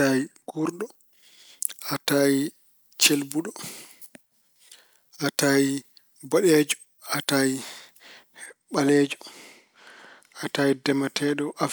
ataye guurɗo, ataye celbuɗo, ataye boɗeejo, ataye ɓaleejo, ataye demeteeɗo